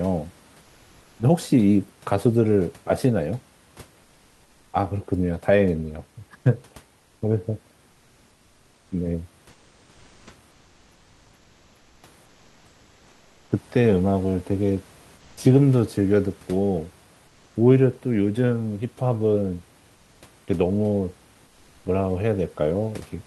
근데 혹시 이 가수들을 아시나요? 아, 그렇군요. 다행이네요. 그래서, 네. 그때 음악을 되게 지금도 즐겨 듣고, 오히려 또 요즘 힙합은 이렇게 너무 뭐라고 해야 될까요? 이렇게